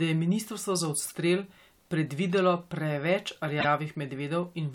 da je ministrstvo za odstrel predvidelo preveč rjavih medvedov in